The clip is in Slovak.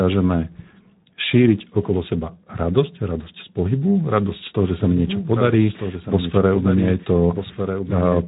dokážeme šíriť okolo seba radosť, radosť z pohybu, radosť z toho, že sa mi niečo podarí. Vo sfére umenia je to uh,